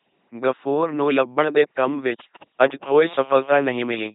ਗ਼ਫੂਰ ਨੂੰ ਲੱਭਣ ਦੇ ਕੰਮ ਵਿੱਚ ਅੱਜ ਕੋਈ ਸਫ਼ਲਤਾ ਨਹੀਂ ਮਿਲੀ.